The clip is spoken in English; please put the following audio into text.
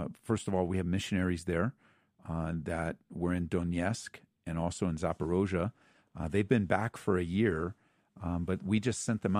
first of all, we have missionaries there uh, that were in Donetsk and also in Zaporozhia. Uh, they've been back for a year, um, but we just sent them